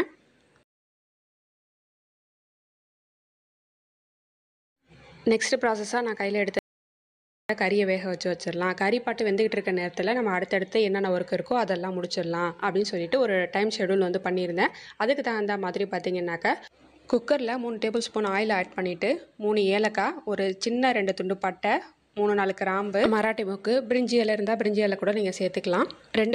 next ப்ராசஸாக நான் கையில் எடுத்தது கறியை வேக வச்சு வச்சிடலாம் கறி பாட்டு வெந்துக்கிட்டு இருக்க நேரத்தில் நம்ம அடுத்தடுத்து என்னென்ன ஒர்க் இருக்கோ அதெல்லாம் முடிச்சிடலாம் அப்படின்னு சொல்லிட்டு ஒரு டைம் ஷெடியூல் வந்து பண்ணியிருந்தேன் அதுக்கு தகுந்த மாதிரி பார்த்திங்கனாக்கா குக்கரில் மூணு டேபிள் ஸ்பூன் ஆயில் ஆட் பண்ணிவிட்டு மூணு ஏலக்காய் ஒரு சின்ன ரெண்டு துண்டு பட்டை மூணு நாலு கிராம்பு மராட்டி மூக்கு பிரிஞ்சி இலை இருந்தால் பிரிஞ்சி இலை கூட நீங்கள் சேர்த்துக்கலாம் ரெண்டு